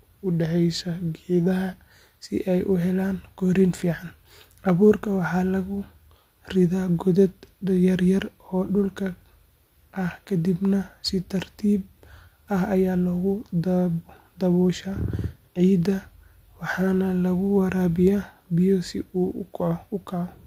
u dhexeysa geedaha si ay u helaan korriin fiican. Abuurka waxaa lagu ridaa godad yar yar oo dhulka ah kadibna si tartiib ah ayaa loogu dabooshaa ciidda waxaana lagu waraabiyaa biyo si uu u kaco.